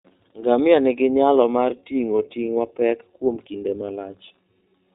Ngamia nigi nyalo mar ting'o ting' mapek kuom kinde malach.